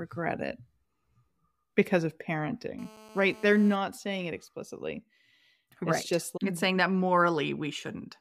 regret it because of parenting, right? They're not saying it explicitly. Right. It's just like, it's saying that morally we shouldn't,